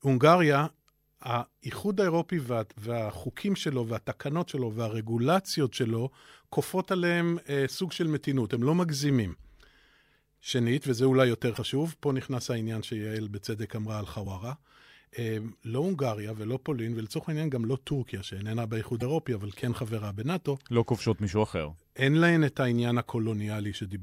והונגריה, האיחוד האירופי וה, והחוקים שלו והתקנות שלו והרגולציות שלו כופות עליהם אה, סוג של מתינות, הם לא מגזימים. שנית, וזה אולי יותר חשוב, פה נכנס העניין שיעל בצדק אמרה על חווארה. אה, לא הונגריה ולא פולין, ולצורך העניין גם לא טורקיה, שאיננה באיחוד אירופי, אבל כן חברה בנאטו. לא כובשות מישהו אחר. אין להן את העניין הקולוניאלי שדיברנו